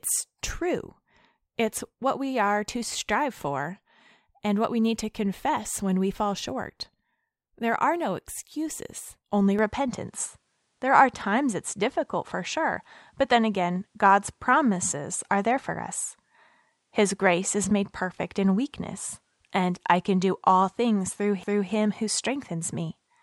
It's true. It's what we are to strive for and what we need to confess when we fall short. There are no excuses, only repentance. There are times it's difficult for sure, but then again, God's promises are there for us. His grace is made perfect in weakness, and I can do all things through him who strengthens me.